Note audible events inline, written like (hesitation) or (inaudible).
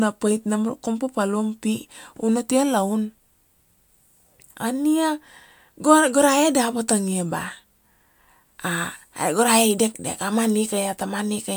pait na ra, kaum papalum pi u an tia laun. Ania, go rae davatangia ba (hesitation) go rae i dekdek, a money ika iat, a money ika